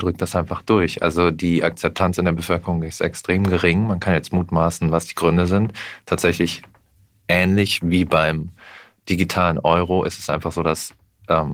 drückt das einfach durch. Also die Akzeptanz in der Bevölkerung ist extrem gering. Man kann jetzt mutmaßen, was die Gründe sind. Tatsächlich ähnlich wie beim digitalen Euro ist es einfach so, dass ähm,